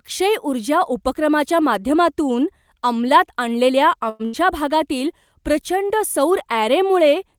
अक्षय ऊर्जा उपक्रमाच्या माध्यमातून अंमलात आणलेल्या आमच्या भागातील प्रचंड सौर अॅरेमुळे